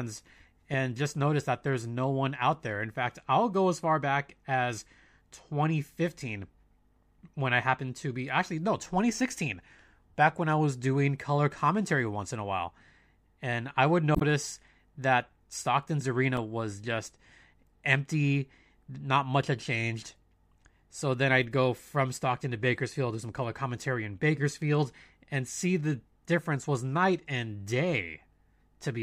and just notice that there's no one out there. In fact, I'll go as far back as 2015 when I happened to be actually, no, 2016, back when I was doing color commentary once in a while. And I would notice that Stockton's arena was just empty, not much had changed so then I'd go from Stockton to Bakersfield, do some color commentary in Bakersfield, and see the difference was night and day, to be